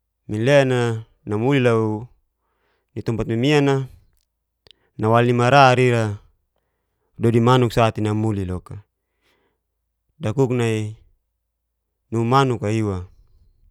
minlena namuli lau ni tompat mimian'a nawali marar ira dadi manuk sati namuli loka dakuk nai nummanuk'a iwa